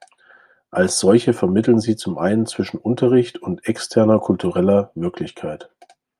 Als solche vermitteln sie zum einen zwischen Unterricht und externer kultureller Wirklichkeit.